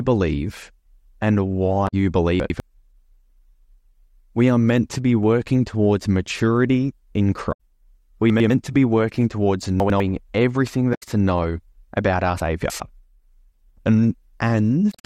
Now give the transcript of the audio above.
believe and why you believe it. We are meant to be working towards maturity in Christ. We are meant to be working towards knowing everything to know about our Savior. And, and